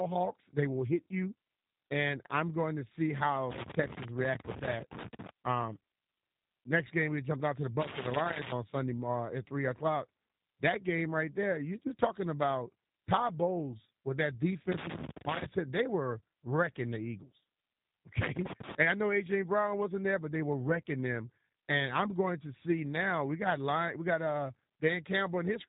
hawks. They will hit you and I'm going to see how the Texans react with that. Um, next game we jumped out to the Bucs and the Lions on Sunday uh, at three o'clock. That game right there, you, are talking about Todd Bowles with that defensive mindset. They were wrecking the Eagles. Okay, and I know AJ Brown wasn't there, but they were wrecking them. And I'm going to see now. We got line. We got uh Dan Campbell and his